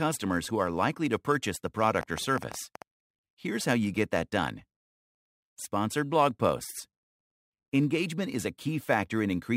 customers who are likely to purchase the product or service. Here's how you get that done. Sponsored blog posts. Engagement is a key factor in increasing